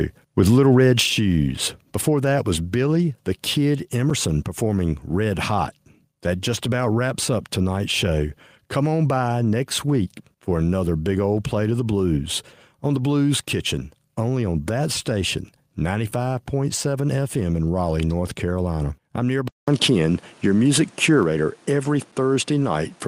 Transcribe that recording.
with Little Red Shoes. Before that was Billy the Kid Emerson performing Red Hot. That just about wraps up tonight's show. Come on by next week for another big old plate of the blues on the Blues Kitchen, only on that station, 95.7 FM in Raleigh, North Carolina. I'm blind Ken, your music curator every Thursday night from 7